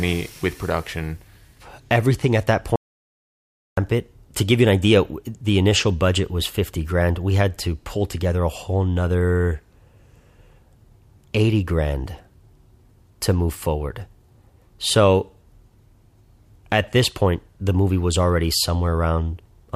Danny with production? Everything at that point revamp it. To give you an idea, the initial budget was fifty grand. We had to pull together a whole nother eighty grand to move forward. So at this point, the movie was already somewhere around